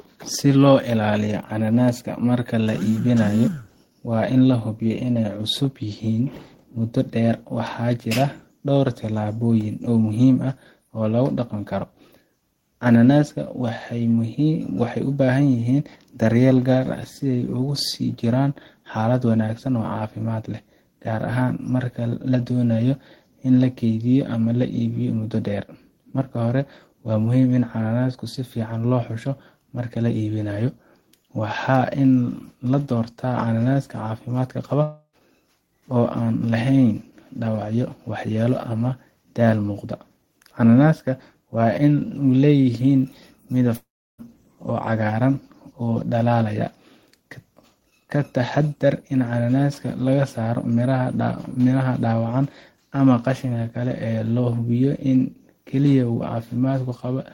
Si loo ilaaliyo cananaska marka la iibinayo oo la hubiyo inay cusub yihiin muddo dheer, waxaa jira dhowr tillaabo oo muhiim ah oo lagu dhaqmi karo. Cananaska waxay u baahan yihiin daryeel gaar ah si ay ugu sii jiraan xaalad wanaagsan oo caafimaad leh, gaar ahaan marka la doonayo in la kaydiyo ama la iibiyo muddo dheer. Marka hore, waa muhiim in cananaska si fiican loo xusho marka la iibinayo. Waa in la doortaa cananaska caafimaad qaba, oo aan laheyn dhaawacyo, waxyeelo ama daal muuqda. Cananaska waa in ay leeyihiin midab oo cagaaran oo dhalaalaya. Ka taxaddar in cananaska laga saaro miraha dhaawacan ama qashinka kale si loo hubiyo in kaliya kuwa caafimaad qaba